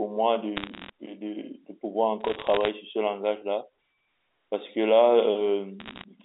moi de, de, de pouvoir encore travailler sur ce langage-là. Parce que là, euh,